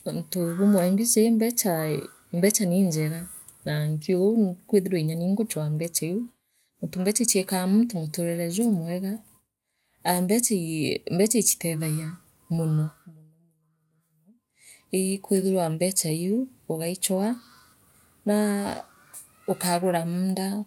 Untu bumwe mbiiji aa mbecha niinjega nankiugou ikwithirwa nyani inguchwaa mbecha iu mbecha ichikaa muntu muturire jumweega aa ii mbecha ii mbecha ichitethagia muno mono mono mono iikwithirwa mbecha iu ugaichwaa naa ukagura muunda